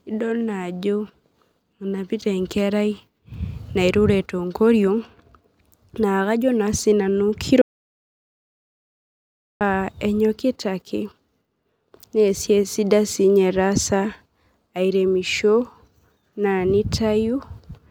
kajo na nanu enapita enkerai nairure tenkoriong na Kajo nanu kiroshi paa enyokita ake neasiai sidai e taasa airemisho nitaataa